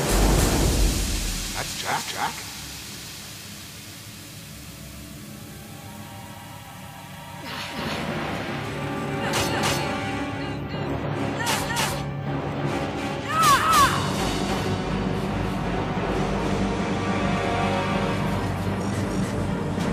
That's Jack?